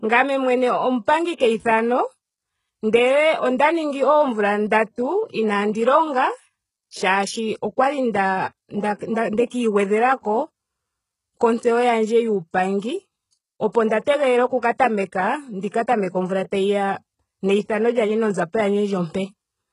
Ngame mwene omupangi keithano. ndele onda ningi oomvula ndatu inaandi longa shaashhi okwali nda- nda- ndaka igwedhela kontseyo yandje yuupangi. opo nda tegelela oku ka tameka ndi tameke omvula tayiya neithano lyandje nonzapo yandje ndji ompe.